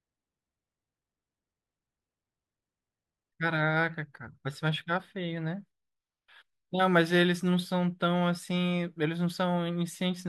Caraca, cara, vai se machucar feio, né? Não, mas eles não são tão assim. Eles não são iniciantes,